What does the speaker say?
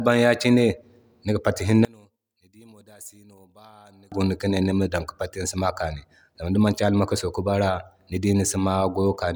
bay yakine niga pati hinnin no. Ni dii mo da sino ba niga hini Kane Nima Dan ka pati nisima a Kano. Zama ni dii manki almakasho ka bara ni dii nisima gwayo kaani,